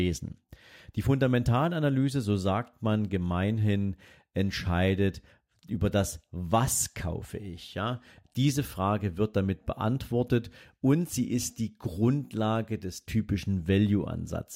ablesen. Die Fundamentalanalyse, so sagt man gemeinhin, entscheidet über das, was kaufe ich. Ja, diese Frage wird damit beantwortet und sie ist die Grundlage des typischen Value-Ansatzes.